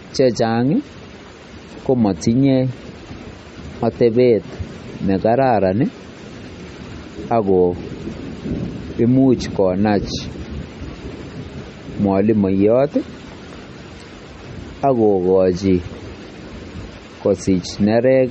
chechang ko matinye atebet nekararan ako imuch konach mwolimoiyot akokochi kosich nerekek